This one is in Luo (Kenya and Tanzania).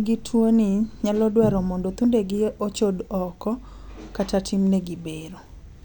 nigi tuoni nyalo dwaro mondo thundegi ochodi oko kata timnegi bero